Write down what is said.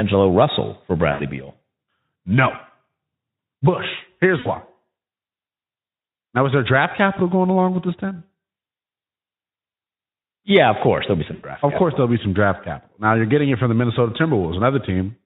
D'Angelo Russell for Bradley Beal? No. Bush, here's why. Now, is there draft capital going along with this then? Yeah, of course there'll be some draft. Of capital. course there'll be some draft capital. Now you're getting it from the Minnesota Timberwolves, another team